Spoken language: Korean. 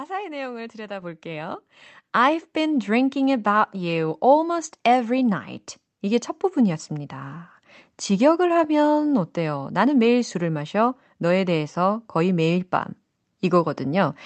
가사의 내용을 들여다볼게요. I've been drinking about you almost every night. 이게 첫 부분이었습니다. 직역을 하면 어때요? 나는 매일 술을 마셔. 너에 대해서 거의 매일 밤. 이거거든요.